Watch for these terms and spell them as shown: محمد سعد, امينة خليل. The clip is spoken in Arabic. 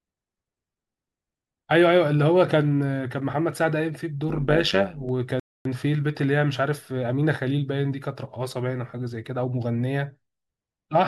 ايوه ايوه اللي هو كان كان محمد سعد قايم فيه بدور باشا وكان فيه البت اللي هي مش عارف امينه خليل باين دي كانت رقاصه باين او حاجه زي كده او مغنيه صح